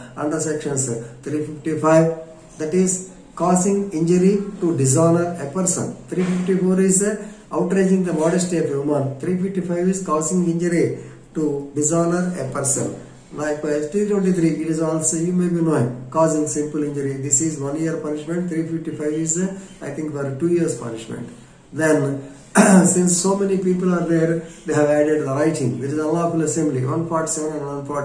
under sections uh, 355 that is causing injury to dishonor a person. 354 is uh, outraging the modesty of a woman. 355 is causing injury to dishonor a person. Likewise, 323, it is also, you may be knowing, causing simple injury. This is one year punishment, 355 is, uh, I think, for two years punishment. Then, since so many people are there, they have added the writing. which is unlawful assembly, 147 and